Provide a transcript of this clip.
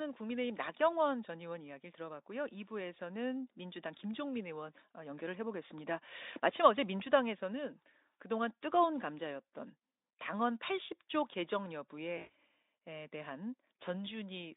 국민의힘 나경원 전 의원 이야기를 들어봤고요. 2부에서는 민주당 김종민 의원 어, 연결을 해보겠습니다. 마침 어제 민주당에서는 그동안 뜨거운 감자였던 당헌 80조 개정 여부에 대한 전준이